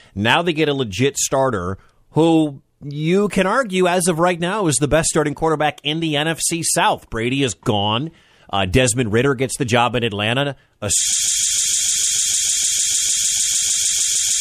Now they get a legit starter who you can argue, as of right now, is the best starting quarterback in the NFC South. Brady is gone. Uh, Desmond Ridder gets the job in Atlanta, assuming sometime